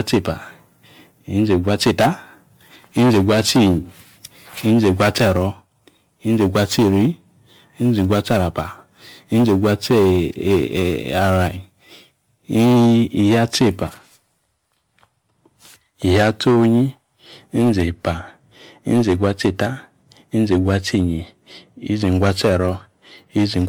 mzeguatseta mzeguatsenyi mzeguatsero mzeguatseri mzeguatsarapa mzeguatsaren ishieatsepa ishieatsonyi mzeepa mzeguatseta mzeguatsenyi mzeguatsero̱